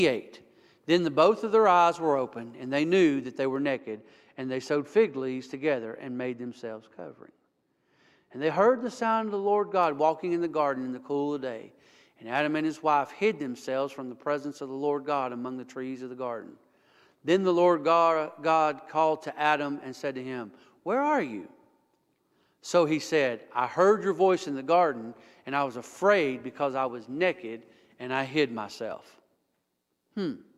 ate. Then the both of their eyes were opened, and they knew that they were naked, and they sewed fig leaves together and made themselves coverings. And they heard the sound of the Lord God walking in the garden in the cool of the day. And Adam and his wife hid themselves from the presence of the Lord God among the trees of the garden. Then the Lord God called to Adam and said to him, Where are you? So he said, I heard your voice in the garden, and I was afraid because I was naked, and I hid myself. Hmm.